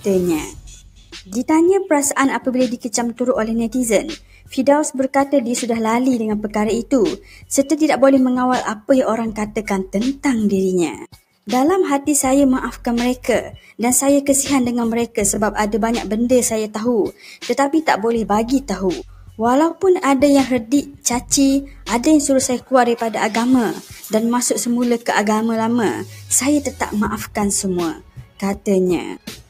katanya. Ditanya perasaan apabila dikecam turut oleh netizen, Fidaus berkata dia sudah lali dengan perkara itu serta tidak boleh mengawal apa yang orang katakan tentang dirinya. Dalam hati saya maafkan mereka dan saya kesihan dengan mereka sebab ada banyak benda saya tahu tetapi tak boleh bagi tahu. Walaupun ada yang redik, caci, ada yang suruh saya keluar daripada agama dan masuk semula ke agama lama, saya tetap maafkan semua, katanya.